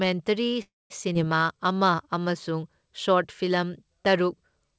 documentary cinema ꯑꯃ ꯑꯃꯁꯨꯡ short film ꯇꯔꯨꯛ